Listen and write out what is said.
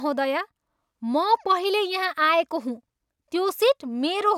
महोदया, म पहिले यहाँ आएको हुँ। त्यो सिट मेरो